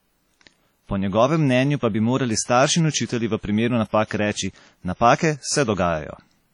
Po njegovem mnenju pa bi morali starši in učitelji v primeru napak reči: "Napake se dogajajo.